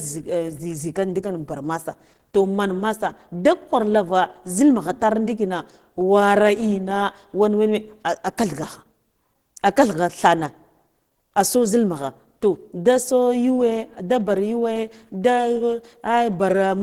zi zikin ndukan bar masa toh man masa da gwarlava zil nughe tar ndikina wara ina wan wan a kath gak a kalgathena aso zil mugha to da so yuwe ɗa bir yuwe da bar